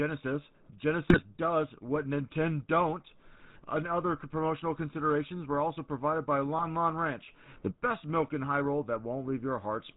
Genesis. Genesis does what Nintendo don't. And other promotional considerations were also provided by Lon Lon Ranch, the best milk in Hyrule that won't leave your hearts